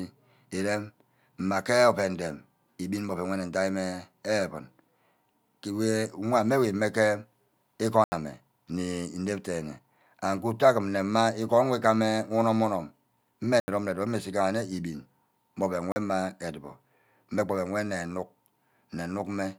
eshi irem mma ke aven ndem ebin mme oven mme ndiahme aven. The way nwame nimeke igon ame nni inep denne ago utu agim. nne mma igon wey iku unum unum, mme rome nne odubor, mmusu igaha-ne ebin mme oven wor mma adubor, mme gba oven wor nne nuck, ne nuck mme